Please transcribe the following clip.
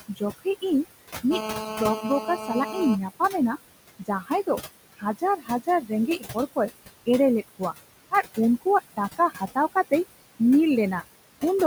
ᱡᱚᱠᱷᱮᱡ ᱤᱧ ᱢᱤᱫ ᱥᱴᱚᱠᱵᱨᱳᱠᱟᱨ ᱥᱟᱞᱟᱜ ᱤᱧ ᱧᱟᱯᱟᱢᱮᱱᱟ ᱡᱟᱡᱟᱸᱭ ᱫᱳ ᱦᱟᱡᱟᱨ ᱦᱟᱡᱟᱨ ᱨᱮᱸᱜᱮᱡ ᱦᱚᱲᱠᱚᱭ ᱮᱲᱮ ᱞᱮᱫ ᱠᱚᱣᱟ ᱟᱨ ᱩᱱᱠᱩᱣᱟᱜ ᱴᱟᱠᱟ ᱦᱟᱛᱟᱣ ᱠᱟᱛᱮᱭ ᱧᱤᱨᱞᱮᱫᱟ, ᱩᱱᱫᱚ